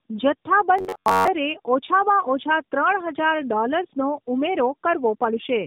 જથ્થાબંધ ઓર્ડરે ઓછામાં ઓછા ત્રણ હજાર ડૉલર્સનો ઉમેરો કરવો પડશે.